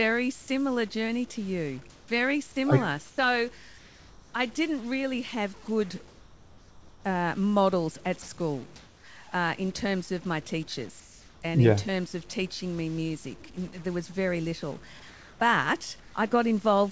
very similar journey to you, very similar. I... So I didn't really have good uh, models at school uh, in terms of my teachers and yeah. in terms of teaching me music. There was very little. But I got involved